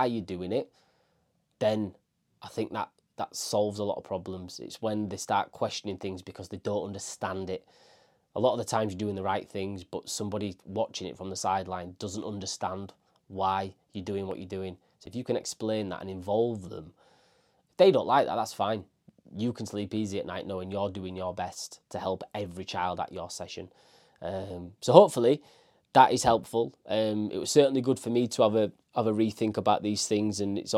you're doing it, then I think that that solves a lot of problems. It's when they start questioning things because they don't understand it. A lot of the times you're doing the right things, but somebody watching it from the sideline doesn't understand why you're doing what you're doing. So if you can explain that and involve them, they don't like that, that's fine. You can sleep easy at night knowing you're doing your best to help every child at your session. Um, so hopefully that is helpful. Um, it was certainly good for me to have a have a rethink about these things, and it's